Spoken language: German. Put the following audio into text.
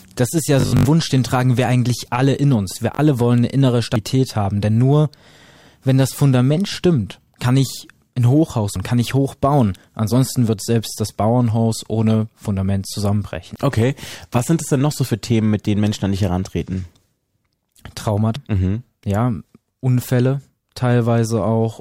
Das ist ja so ein Wunsch, den tragen wir eigentlich alle in uns. Wir alle wollen eine innere Stabilität haben, denn nur wenn das Fundament stimmt, kann ich ein Hochhaus bauen, kann ich hochbauen? Ansonsten wird selbst das Bauernhaus ohne Fundament zusammenbrechen. Okay. Was sind es denn noch so für Themen, mit denen Menschen an dich herantreten? Traumata, mhm. ja, Unfälle teilweise auch